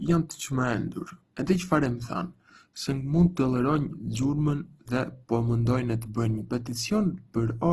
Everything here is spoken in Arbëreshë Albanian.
janë të çmendur! E di çfarë më thanë? Se ngë mund të tolerojnë zhurmën dhe po mendojnë të bëjnë një peticion për